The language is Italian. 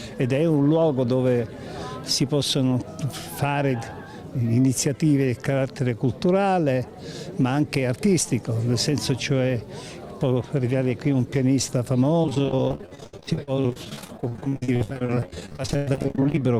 ed è un luogo dove si possono fare iniziative di carattere culturale ma anche artistico, nel senso cioè può arrivare qui un pianista famoso, si può dire, fare la serata per un libro